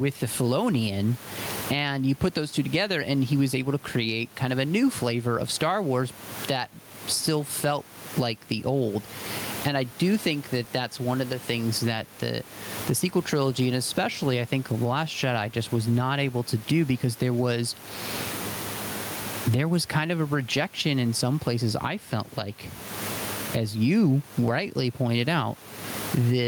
with the Filonian, and you put those two together, and he was able to create kind of a new flavor of Star Wars that still felt like the old. And I do think that that's one of the things that the the sequel trilogy, and especially I think The Last Jedi, just was not able to do because there was there was kind of a rejection in some places. I felt like, as you rightly pointed out,